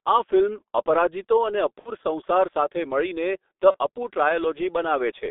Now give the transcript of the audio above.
આ ફિલ્મ, અપરાજિતો અને અપુર સંસાર સાથે મળીને 'ધ અપુ ટ્રાયોલોજી' બનાવે છે.